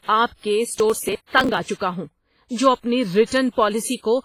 آپ کے اسٹور سے تنگ آ چکا ہوں جو اپنی ریٹرن پالیسی کو